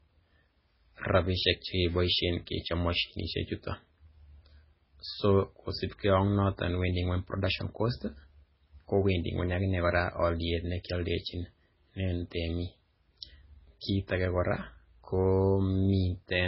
rabishek chekeboishen kechob moshinisiek chuto. So kosibge ak noto wendi ng'weny production cost ii, ko wendi ng'weny agine kora olyet ne keoldechinen temik. Kit age kora ko miten